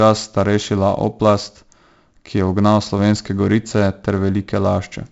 čast sta rešila Oplast, ki je ugnal Slovenske Gorice, ter Velike Lašče.